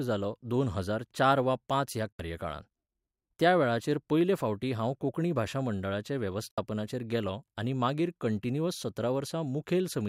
जालो दोन हजार चार वा पांच ह्या कार्यकाळांत. त्या वेळाचेर पयले फावटीं हांव कोंकणी भाशा मंडळाचे वेवस्थापनाचेर गेलों आनी मागीर कन्टिन्यूअस सतरा वर्सां मुखेल